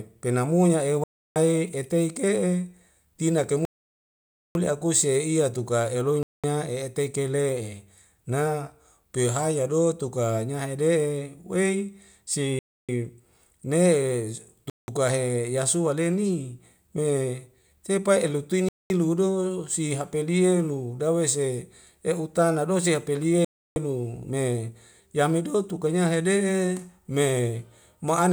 penamunya ewai etei ke'e tina kaimuli akuise iya tuka eloinya e'etei kele na pehaya do tuka nyahe de'e wei si ne'e tuka he yasualeni me tepai elutuinilu do sihapelie lu dawese ye utana dosi apelie lu me yamido tukanya hede'e me ma'ane